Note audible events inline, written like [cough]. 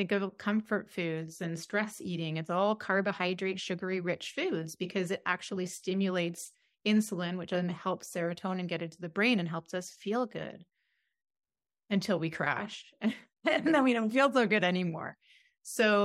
think of comfort foods and stress eating. It's all carbohydrate, sugary rich foods because it actually stimulates insulin, which then helps serotonin get into the brain and helps us feel good until we crash. [laughs] [laughs] and then we don't feel so good anymore. So,